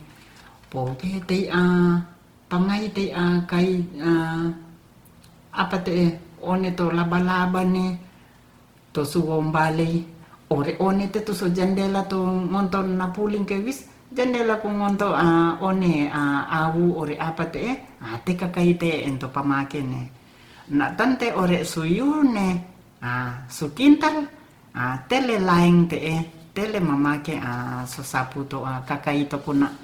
pouketei'a pangai te'a kai'a apa te'e one tor laba-laba ne tosuwombalei ore'onete tusojendela tu mo'nton napuling kewis jendela pumontong a'awu ore apa te'e a tekakaite ento pamake ne na'tante ore suyunne a sukintal telelaheng te'e telemamake a'sosapu to'a kakaito puna